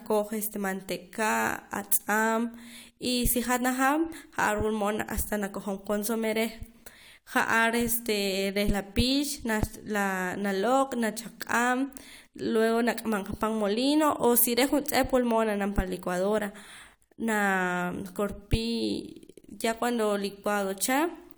nakoj este manteeka' atz'aam y si hat najaam ja'ar wulmood hasta nakojom consome reh ja'ar este reh la pix naa la nalooq' nachaq'aab' luego nak'amam qa pan molino o si reh juntz'ep wulmood na'nam pan licuadora naa korpii ya cuando licuado cha